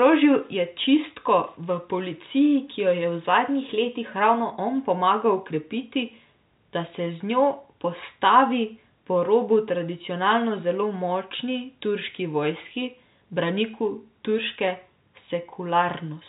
Sprožil je čistko v policiji, ki jo je v zadnjih letih ravno on pomagal okrepiti, da se z njo postavil po robu tradicionalno zelo močni turški vojski, braniku turške sekularnosti.